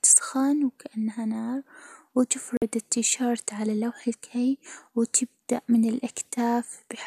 تسخن وكأنها نار، وتفرد التيشيرت على لوح الكي وتبدأ من الأكتاف